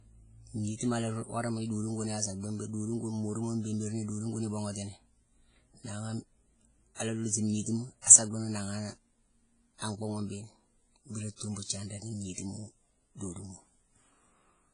Ngnitima-a-la-worama doodune ghune a sa bhimbir, doodune ghune marima mune a bimbirni, doodune ghune ibuughati nini, nangha, a la laasime ngnitima, a sa dhuunu nangha an bhungh ghune mbéghine. Bhiiré thuubu thiindane ngnitima dooduma.